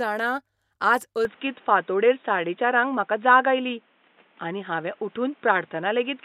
जाणा, आज अचकीत फांतोड़ेर साडेचारांक म्हाका जाग आयली, आनी हावें उठून प्रार्थना लेगीत